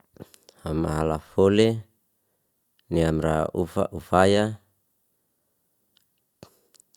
am halafole ni amra ufa ufaya.